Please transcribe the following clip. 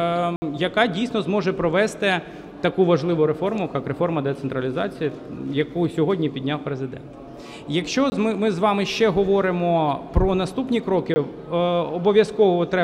яка дійсно зможе провести таку важливу реформу, як реформа децентралізації, яку сьогодні підняв президент. Якщо ми, з вами ще говоримо про наступні кроки, е, обов'язково треба